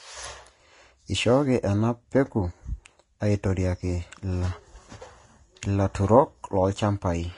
Ishooki ena peku aitorioki ilaturok loochamabi